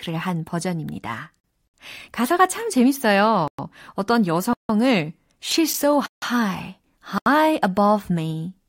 한 버전입니다. 가사가 참 재밌어요. 어떤 여성을 She's so high, high above me.